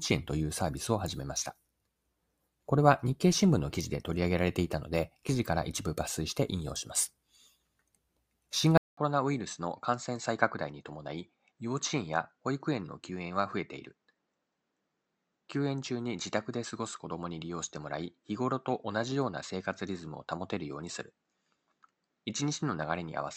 園というサービスを始めました。これは日経新聞の記事で取り上げられていたので、記事から一部抜粋して引用します。新型コロナウイルスの感染再拡大に伴い、幼稚園や保育園の休園は増えている。休園中に自宅で過ごす子供に利用してもらい、日頃と同じような生活リズムを保てるようにする。一日の流れに合わ